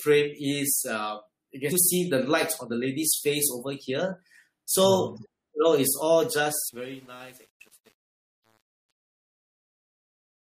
frame is. Uh, you can still see the light on the lady's face over here. So, mm. you know, it's all just very nice and interesting. Uh, mm. Sri Lanka as well. Instead of